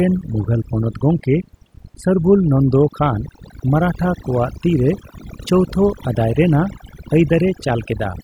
ᱨᱮᱱ ᱢᱩᱜᱷᱚᱞ ᱯᱚᱱᱚᱛ ᱜᱚᱢᱠᱮ ᱥᱚᱨᱵᱩᱞᱱᱚᱱᱫᱚ ᱠᱷᱟᱱ ᱢᱟᱨᱟᱴᱷᱟ ᱠᱚᱣᱟᱜ ᱛᱤᱨᱮ ᱪᱳᱣᱛᱷ ᱟᱹᱫᱟᱹᱭ ᱨᱮᱱᱟᱜ ᱟᱹᱭᱫᱟᱹᱨᱮ ᱪᱟᱞ ᱠᱮᱫᱟ ᱾